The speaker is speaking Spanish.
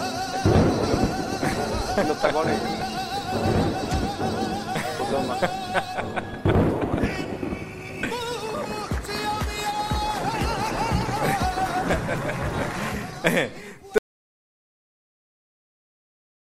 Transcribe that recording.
Tú